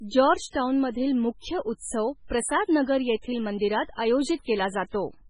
जॉर्जटाउनमधील मुख्य उत्सव प्रसाद नगर येथील मंदिरात आयोजित केला जातो.